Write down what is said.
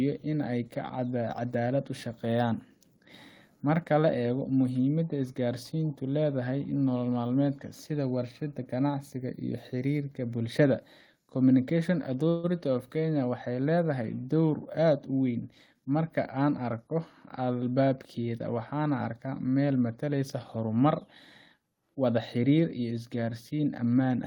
inay si caddaalad ah u shaqeeyaan. Marka la eego muhiimadda isgaarsiintu ku leedahay nolol maalmeedka — sida waxbarashada, ganacsiga, iyo xiriirka bulshada Communication Authority of Kenya waxay leedahay door aad u weyn. Marka aan arko albaabkeeda, waxaan arkaa meel matalaysa horumar, wada xiriir, iyo isgaarsiin ammaan